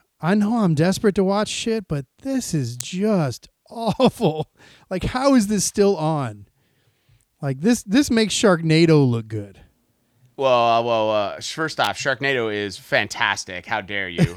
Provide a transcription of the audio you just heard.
I know I'm desperate to watch shit, but this is just awful. Like, how is this still on? Like this this makes Sharknado look good. Well, uh, well, uh, first off, Sharknado is fantastic. How dare you?